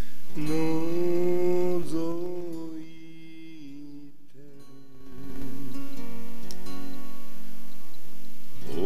覗いてる